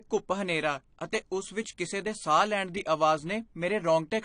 ਘੂੱਪ ਹਨੇਰਾ ਅਤੇ ਉਸ ਵਿੱਚ ਕਿਸੇ ਦੇ ਸਾਹ ਲੈਣ ਦੀ ਆਵਾਜ਼ ਨੇ ਮੇਰੇ ਰੋਂਗਟੇ